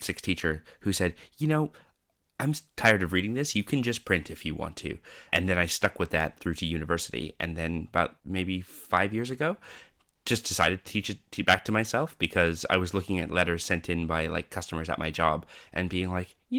six teacher who said, you know, I'm tired of reading this. You can just print if you want to. And then I stuck with that through to university. And then about maybe five years ago, just decided to teach it to back to myself because I was looking at letters sent in by like customers at my job and being like, you